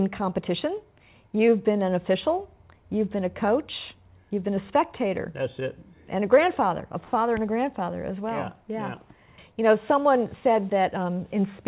in competition, you've been an official, you've been a coach, you've been a spectator. That's it. And a grandfather, a father and a grandfather as well. Yeah. yeah. yeah. You know, someone said that um, in